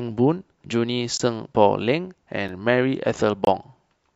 Boon Junie Sng Poh Leng and Marie Ethel Bong